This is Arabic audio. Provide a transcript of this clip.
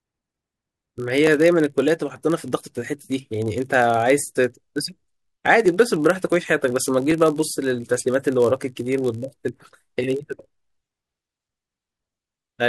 ما هي دايما الكليه تبقى حاطانا في الضغط بتاع الحته دي يعني انت عايز تتبسط عادي اتبسط براحتك وعيش حياتك بس ما تجيش بقى تبص للتسليمات اللي وراك الكتير والضغط ال- يعني